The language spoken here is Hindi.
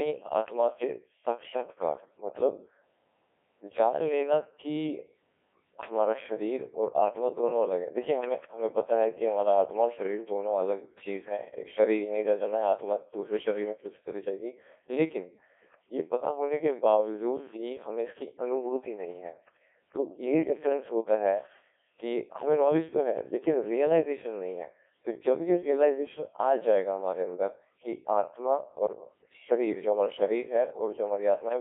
आत्मा से साक्षात्कार मतलब जान लेना कि हमारा शरीर और आत्मा दोनों अलग है देखिए हमें हमें पता है कि हमारा आत्मा और शरीर दोनों अलग चीज़ हैं शरीर यहीं रह जाना है आत्मा दूसरे शरीर में फिर से चली जाएगी लेकिन ये पता होने के बावजूद भी हमें इसकी अनुभूति नहीं है तो यही डिफरेंस होता है कि हमें नॉलेज तो है लेकिन रियलाइजेशन नहीं है तो जब ये रियलाइजेशन आ जाएगा हमारे अंदर कि आत्मा और शरीर जो हमारा शरीर है और जो हमारी आत्मा है